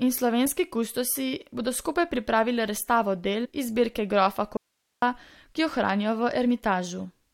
in slovenski kustosi bodo skupaj pripravili razstavo del iz zbirke grofa ki jo hranijo v Ermitažu.